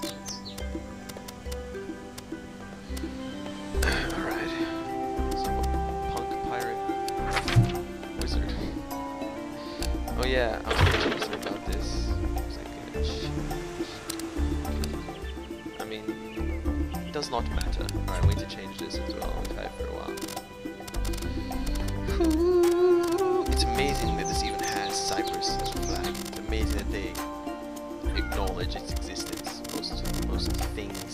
does not matter. Alright, we need to change this as well. for a while. Hmm. It's amazing that this even has Cyprus as a flag. It's amazing that they acknowledge its existence. Most, most things